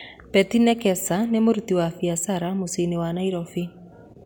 Betĩ Nekesa nĩ mũruti wa biacara mũcĩinĩ wa Nairobi.